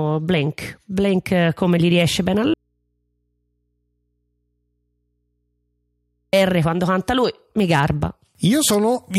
Blink, Blink eh, come li riesce bene a R quando canta lui, mi garba, io sono